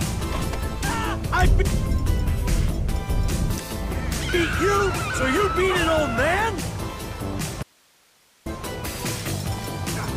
I beat you, so you beat an old man?